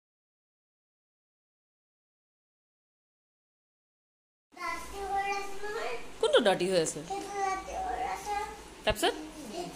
কোনটো ডাৰ্টি হৈ আছে তাৰপিছত